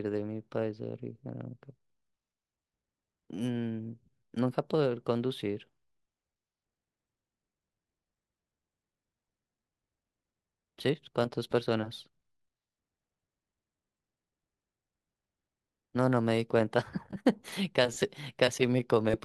de mi país de origen. Nunca, Mm, nunca poder conducir. ¿Sí? ¿Cuántas personas? No, no me di cuenta. Casi, casi me come